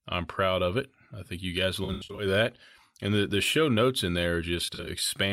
I'm proud of it. I think you guys will enjoy that. And the, the show notes in there are just uh, expanded